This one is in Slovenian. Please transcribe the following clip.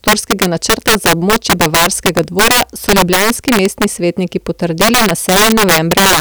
prostorskega načrta za območje Bavarskega dvora so ljubljanski mestni svetniki potrdili na seji novembra